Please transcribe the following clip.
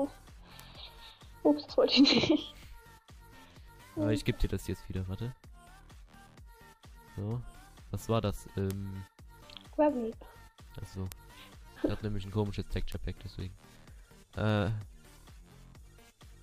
Ups, das wollte ich nicht. Aber ah, ich gebe dir das jetzt wieder, warte. So. Was war das? Ähm, Gravel. Achso. Ich hatte nämlich ein komisches Texture Pack, deswegen. Äh.